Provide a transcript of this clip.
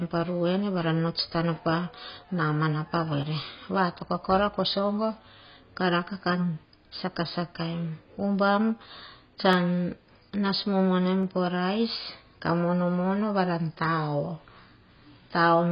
a ruena, varan pot tanorem pana namama pa woere vatoka kora ko sogo. Kah kora kan sakasak. Ubam saha nas mumuana em po rice varan mono-mono varan ta-oh